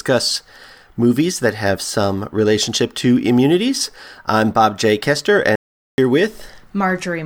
discuss movies that have some relationship to immunities. I'm Bob J. Kester, and here with Marjorie